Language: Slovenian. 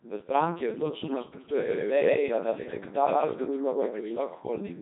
V stranki odločno nasprotujejo ideji, da bi se Kapitalska družba pripojila k holdingu.